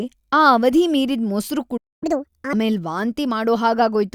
ಆ ಅವಧಿ ಮೀರಿದ್ ಮೊಸ್ರು ಕುಡ್ದು ಆಮೇಲ್ ವಾಂತಿ ಮಾಡೋ ಹಾಗಾಗೋಯ್ತು.